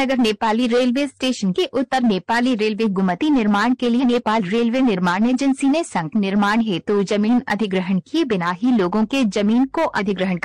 Jaynagar Nepali railway station के उत्तर Nepali railway गुमती निर्माण के लिए नेपाल रेलवे निर्माण एजेंसी ने संघ निर्माण हेतु जमीन अधिग्रहण किए बिना ही लोगों के जमीन को अधिग्रहण